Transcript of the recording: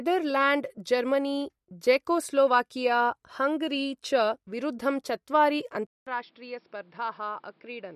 Netherlands, Germany, Czechoslovakia, Hungary च विरुद्धं चत्वारि अन्ताराष्ट्रियस्पर्धाः अक्रीडन्।